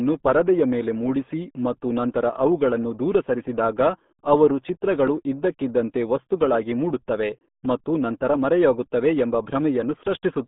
ಪರದೆಯ ಮೇಲೆ ಮೂಡಿಸಿ ಮತ್ತು ನಂತರ ಅವುಗಳನ್ನು ದೂರ ಸರಿಸಿದಾಗ, ಅವರು ಚಿತ್ರಗಳು ಇದ್ದಕ್ಕಿದ್ದಂತೆ ವಸ್ತುಗಳಾಗಿ ಮೂಡುತ್ತವೆ ಮತ್ತು ನಂತರ ಮರೆಯಾಗುತ್ತವೆ ಎಂಬ ಭ್ರಮೆಯನ್ನು ಸೃಷ್ಟಿಸುತ್ತವೆ.